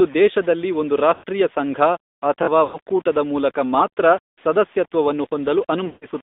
ದೇಶದಲ್ಲಿ ಒಂದು ರಾಷ್ಟ್ರೀಯ ಸಂಘ ಅಥವಾ ಒಕ್ಕೂಟದ ಮೂಲಕ ಮಾತ್ರ ಸದಸ್ಯತ್ವವನ್ನು ಹೊಂದಲು ಅನುಮತಿಸುತ್ತದೆ,